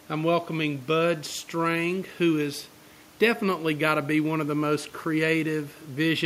I'm welcoming Bud Strang, who is definitely got to be one of the most creative